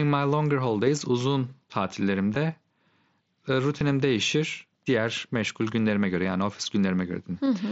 my longer holidays uzun tatillerimde e, rutinim değişir diğer meşgul günlerime göre yani ofis günlerime göre dedim. Hı hı.